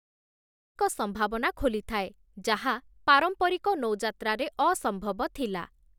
ଅନେକ ସମ୍ଭାବନା ଖୋଲିଥାଏ, ଯାହା ପାରମ୍ପରିକ ନୌଯାତ୍ରାରେ ଅସମ୍ଭବ ଥିଲା ।